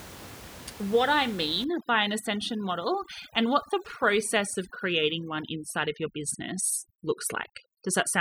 what I mean by an ascension model and what the process of creating one inside of your business looks like. Does that sound